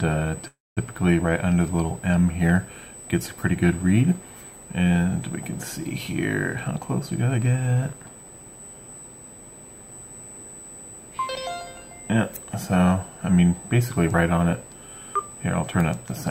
uh, typically right under the little M here gets a pretty good read. And we can see here how close we gotta get. Yeah, so, I mean, basically right on it. Here, I'll turn up the